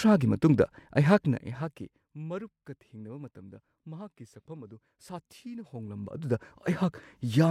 ꯳꯰ꯒꯤ ꯃꯇꯨꯡꯗ ꯑꯩꯍꯥꯛꯅ ꯑꯩꯍꯥꯛꯀꯤ ꯃꯔꯨꯞꯀ ꯊꯦꯡꯅꯕ ꯃꯇꯝꯗ ꯃꯍꯥꯛꯀꯤ ꯁꯛꯐꯝ ꯑꯗꯨ ꯁꯥꯊꯤꯅ ꯍꯣꯡꯂꯝꯕ ꯑꯗꯨꯗ ꯑꯩꯍꯥꯛ